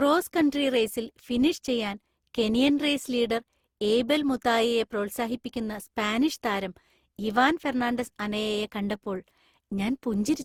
Cross country റേസിൽ finish ചെയ്യാൻ Kenyan race leader Abel മുതായയെ പ്രോത്സാഹിപ്പിക്കുന്ന സ്പാനിഷ് താരം ഇവാൻ ഫെർണാണ്ടസ് അനയയെ കണ്ടപ്പോൾ ഞാൻ പുഞ്ചിരിച്ചു.